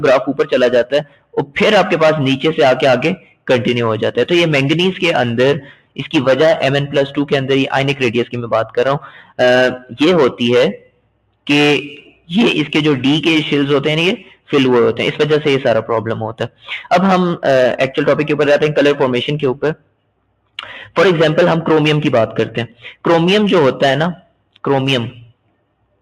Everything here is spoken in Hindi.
ग्राफ ऊपर चला जाता है और फिर आपके पास नीचे से आके आगे कंटिन्यू हो जाता है तो ये मैंगनीज के अंदर इसकी वजह एम एन प्लस टू के अंदर ये आइनिक रेडियस की मैं बात कर रहा आ, ये होती है कि ये इसके जो डी के शेल्स होते हैं ये फिल हुए होते हैं इस वजह से ये सारा प्रॉब्लम होता है अब हम एक्चुअल टॉपिक के ऊपर जाते हैं कलर फॉर्मेशन के ऊपर फॉर एग्जाम्पल हम क्रोमियम की बात करते हैं क्रोमियम जो होता है ना क्रोमियम